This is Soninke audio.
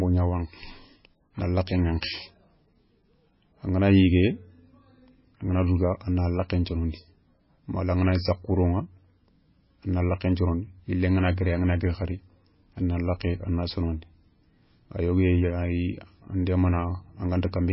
gna wankhi na lakhé ηankhi angana yigué angana dougouta a na lakhé nsonondi mala anganagni sakha wouroηa a na lakhé nsonondi yilen gana kéré angana guiri khadi a na lakhé a ana sonondi. A yogo yéyi a ya ndémana anganta kanbé